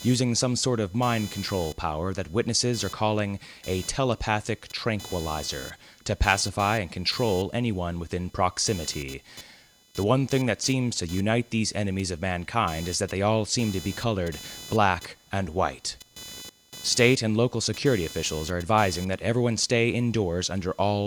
using some sort of mind control power that witnesses are calling a telepathic tranquilizer to pacify and control anyone within proximity. The one thing that seems to unite these enemies of mankind is that they all seem to be colored black and white. State and local security officials are advising that everyone stay indoors under all